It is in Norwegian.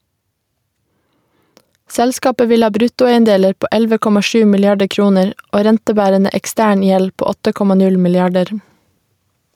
Selskapet vil ha bruttoeiendeler på 11,7 milliarder kroner og rentebærende ekstern gjeld på 8,0 milliarder.